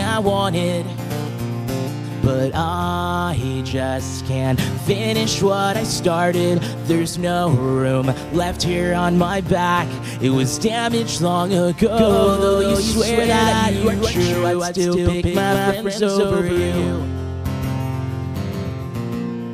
I wanted but I ah, just can't finish what I started. There's no room left here on my back. It was damaged long ago, though you swear that you are true. I'd still pick my friends over you.